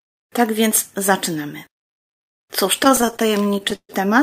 Tak więc zaczynamy. Cóż to za tajemniczy temat?